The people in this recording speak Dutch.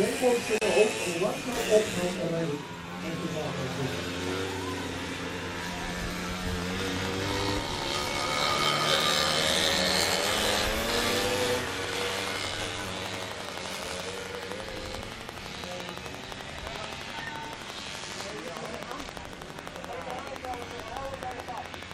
denk voor op hoe langzaam op kan rijden. En te maken. Denk